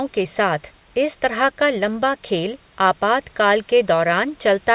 के साथ, इस तरह का लंबा खेल, आपातकाल के दौरान चलता